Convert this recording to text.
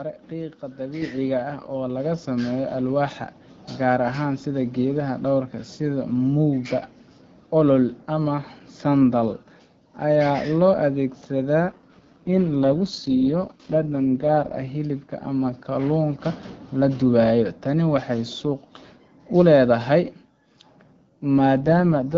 hore, qiiqa dabiiciga ah oo laga sameeyo alwaax gaar ah sida geedaha dhowrka ah sida mugaa, olol, ama sandal, ayaa loo adeegsadaa in lagu siiyo dhadhan gaar ah hilibka ama kalluunka la dubayo. Tani waxay suuq u leedahay maadaama